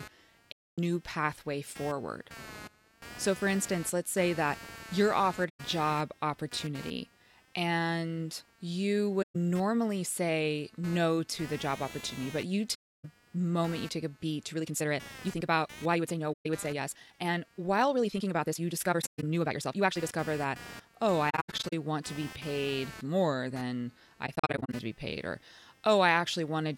new pathway forward. So, for instance, let's say that you're offered job opportunity and you would normally say no to the job opportunity, but you a moment, you take a beat to really consider it. You think about why you would say no, you would say yes. And while really thinking about this, you discover something new about yourself. You actually discover that, oh, I actually want to be paid more than I thought I wanted to be paid, or oh, I actually want to